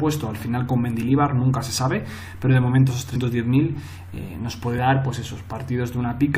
puesto? Al final con Mendilibar nunca se sabe, pero de momento esos 310.000 eh, nos puede dar pues esos partidos de una pica